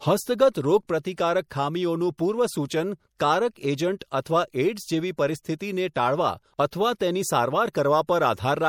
હસ્તગત રોગપ્રતિકારક ખામીઓનું પૂર્વસૂચન કારક એજન્ટ અથવા એઇડ્સ જેવી પરિસ્થિતિને ટાળવા અથવા તેની સારવાર કરવા પર આધાર